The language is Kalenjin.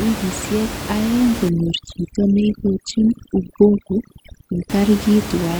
wikisyek aeng konyor chito ne igochin uboho ne kargi tuwai